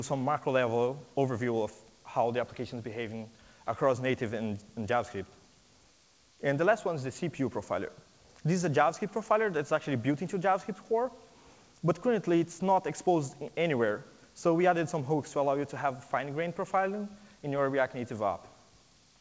some macro-level overview of how the application is behaving across native and, and JavaScript. And the last one is the CPU profiler. This is a JavaScript profiler that's actually built into JavaScript core, but currently it's not exposed anywhere. So we added some hooks to allow you to have fine-grained profiling in your React Native app.